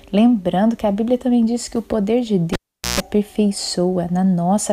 Lembrando que a Bíblia também diz que o poder de Deus aperfeiçoa na nossa